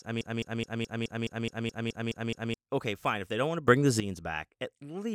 okay, fine. If they don't want to bring the zines back, at least